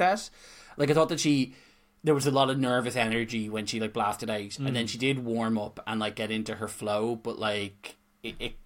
set. Like I thought that she there was a lot of nervous energy when she like blasted out mm. and then hmm. she did warm up and like get into her flow but like it, it,